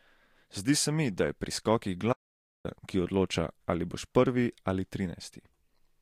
Zdi se mi, da je pri skokih glava ki odloča, ali boš prvi ali trinajsti.